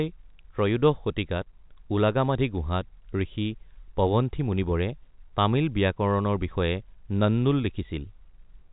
ত্ৰয়োদশ শতিকাত উলাগামাধি গুহাত ঋষি পৱনন্থি মুনিৱৰে তামিল ব্যাকৰণৰ বিষয়ে নন্নুল লিখিছিল।